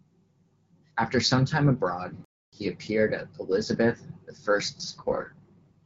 After some time abroad, he appeared at Elizabeth the First's court.